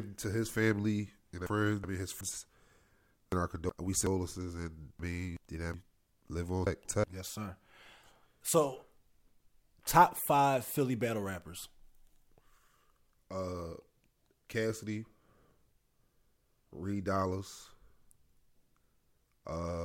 yeah. to his family and I mean his friends, we send our condolences and you know what I mean. Live on tech. Yes, sir. So, top five Philly battle rappers. Uh, Cassidy, Reed Dollaz, uh,